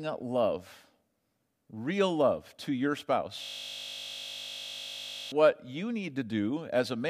love, real love to your spouse, what you need to do as a